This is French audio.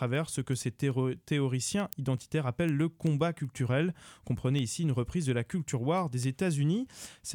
travers ce que ces théoriciens identitaires appellent le combat culturel. Comprenez ici une reprise de la culture war des États-Unis. Ces